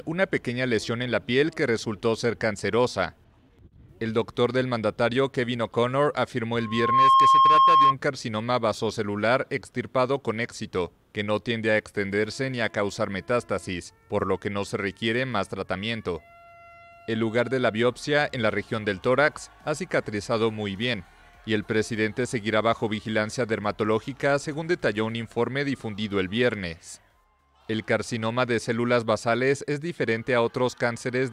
una pequeña lesión en la piel que resultó ser cancerosa. El doctor del mandatario, Kevin O'Connor, afirmó el viernes que se trata de un carcinoma vasocelular extirpado con éxito, que no tiende a extenderse ni a causar metástasis, por lo que no se requiere más tratamiento. El lugar de la biopsia en la región del tórax ha cicatrizado muy bien, y el presidente seguirá bajo vigilancia dermatológica, según detalló un informe difundido el viernes. El carcinoma de células basales es diferente a otros cánceres